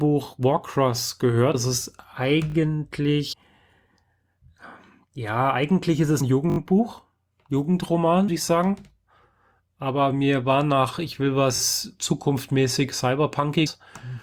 Hörbuch Warcross gehört. Das ist eigentlich, ja, eigentlich ist es ein Jugendbuch, Jugendroman, würde ich sagen. Aber mir war nach, ich will was zukunftsmäßig Cyberpunkiges.